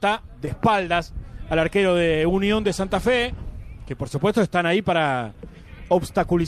de espaldas, al arquero de Unión de Santa Fe, que por supuesto están ahí para obstaculizar